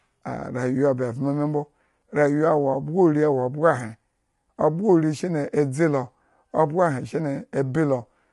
rayuwa ba evmo me mbo. Rayuw awo obgo ori obgo ehren. obgo ori shine abii lo